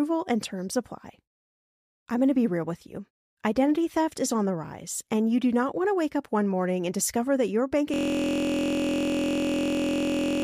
and terms apply. I'm going to be real with you. Identity theft is on the rise, and you do not want to wake up one morning and discover that your bank you're